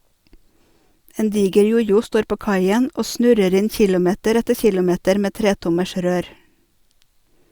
En diger jojo står på kaien og snurrer inn kilometer etter kilometer med 3-tommers rør.